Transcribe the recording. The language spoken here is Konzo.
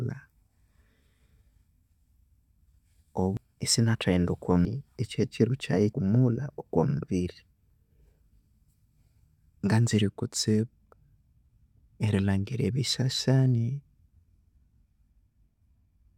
obo isingathaghenda okwa ekye kiro kyaghe ekyirihumulha okwa mubiri nganzire kutsibu erilhangira ebisasani,